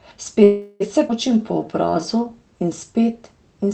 Spet se počim po obrazu, in spet, in